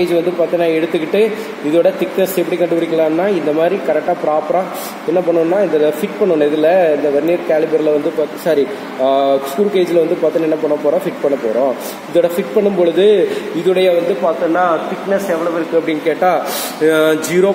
gauge வந்து பார்த்தோன்னா எடுத்துக்கிட்டு இதோட திக்னஸ் எப்படி கண்டுபிடிக்கலாம்னா இந்த மாதிரி கரெக்டாக ப்ராப்பராக என்ன பண்ணணும்னா இதில் ஃபிட் பண்ணணும் இதில் இந்த வெர்னியர் கேலிபரில் வந்து பார்த்து சாரி ஸ்க்ரூ கேஜில் வந்து பார்த்தோன்னா என்ன பண்ண போகிறோம் ஃபிட் பண்ண போகிறோம் இதோட ஃபிட் பண்ணும் பொழுது இதோடைய வந்து பார்த்தோன்னா திக்னஸ் எவ்வளோ இருக்குது அப்படின்னு கேட்டால் ஜீரோ